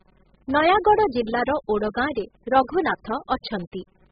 ନୟାଗଡ଼଼ ଜିଲ୍ଲାର ଓଡ଼ଗାଁରେ ରଘୁନାଥ ଅଛନ୍ତି ।